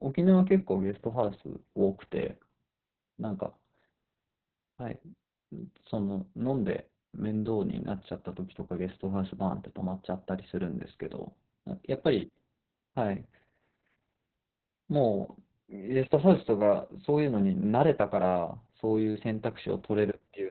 沖縄結構ゲストハウス多くて、なんか、はい、その、飲んで面倒になっちゃった時とかゲストハウスバーンって泊まっちゃったりするんですけど、なやっぱり、はい、もう、ゲストハウスとかそういうのに慣れたから、そういう選択肢を取れるっていう